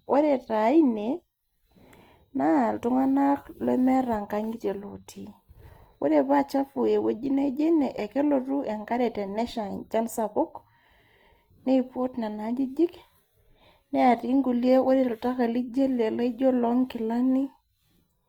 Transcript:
ore taa ine naa iltung'ana lemetaa nkang'itie otii ore paa chafua ewueji naijio ene naa kelotu enkare tenesha enchan sapuk input Nena ajijik netii enkulie ore oltaka loo nkilani